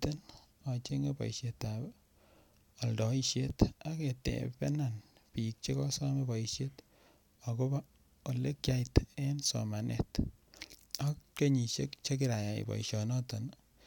achenge boisiet ab aldaishet ak ketebenan bik Che ko some boisiet agobo Ole kiait en somanet ak kenyisiek Che kirayai boisionoto